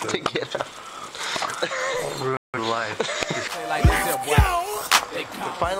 to get up. ruin life. Let's go! We're finally